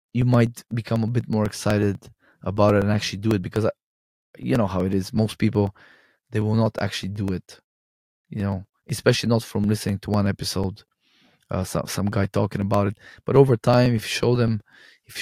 you might become a bit more excited about it and actually do it because I, uh, you know how it is most people they will not actually do it you know especially not from listening to one episode uh, some, some guy talking about it but over time if you show them if you